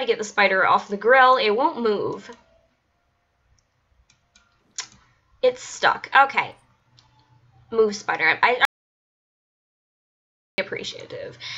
to get the spider off the grill. It won't move. It's stuck. Okay. Move, spider. I, I appreciative.